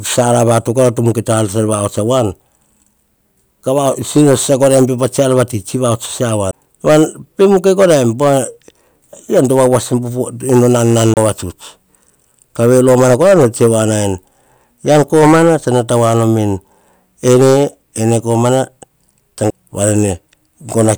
sara va to koa tomu ke ta ter vahots a wan, ka va sina ser koraim viu vats ar vati, tsi vahots sea van. Van pe mukai koraim voa ean to vavas en to nan nan vavatsuts. Kave nomana koa nor tsi va nain, ean komana tsa na ta voa nom veni. Ene, ene komana, tangono va nene gona